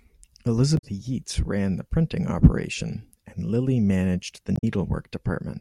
Elizabeth Yeats ran the printing operation, and Lily managed the needlework department.